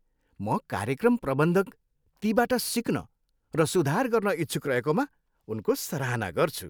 म कार्यक्रम प्रबन्धक तीबाट सिक्न र सुधार गर्न इच्छुक रहेकामा उनको सराहना गर्छु।